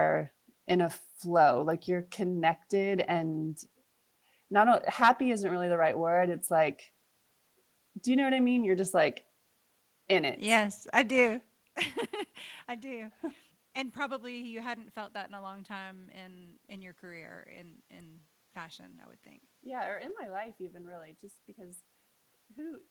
in a flow like you're connected and not happy isn't really the right word. It's like, do you know what I mean? You're just like in it. Yes, I do. I do. and probably you hadn't felt that in a long time in in your career in in fashion, I would think. Yeah, or in my life even really, just because who